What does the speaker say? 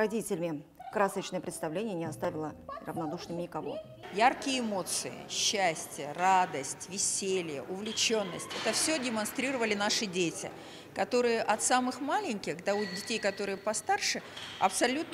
родителями. Красочное представление не оставило равнодушными никого. Яркие эмоции, счастье, радость, веселье, увлеченность – это все демонстрировали наши дети, которые от самых маленьких до детей, которые постарше, абсолютно